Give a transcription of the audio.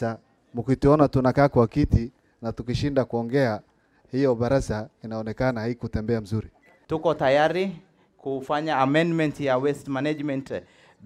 mkituona tunakaa kwa kiti na tukishinda kuongea, hiyo baraza inaonekana haikutembea mzuri. Tuko tayari kufanya amendment ya waste management